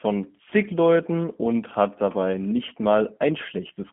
von zig Leuten und hat dabei nicht mal ein schlechtes